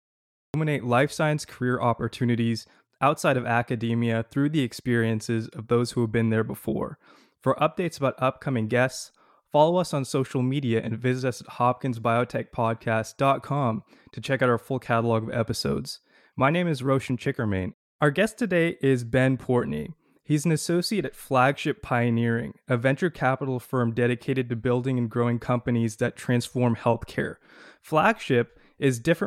illuminate life science career opportunities outside of academia through the experiences of those who have been there before. For updates about upcoming guests, follow us on social media and visit us at hopkinsbiotechpodcast.com to check out our full catalog of episodes. My name is Roshan Chickermain. Our guest today is Ben Portney. He's an associate at Flagship Pioneering, a venture capital firm dedicated to building and growing companies that transform healthcare. Flagship is different